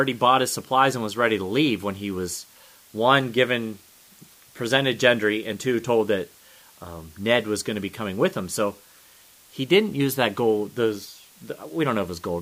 already bought his supplies and was ready to leave when he was one given presented Gendry and two told that um, Ned was going to be coming with him. So he didn't use that gold, those we don't know if it was gold.